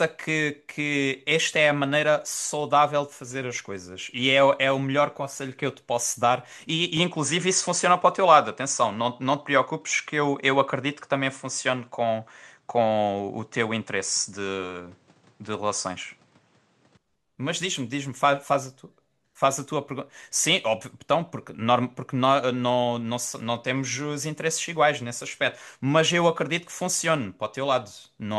que, que esta é a maneira saudável de fazer as coisas e é, o- é o melhor conselho que eu te posso dar. E, e, inclusive isso funciona para o teu lado. Atenção, não, não te preocupes que eu, eu acredito que também funcione com, com o teu interesse de, de relações. Mas diz-me, diz-me, fa- faz, a tu, faz a tua pergunta. Sim, óbvio, então, porque, norm, porque nó- não, não, se- não temos os interesses iguais nesse aspecto. Mas eu acredito que funcione para o teu lado. Não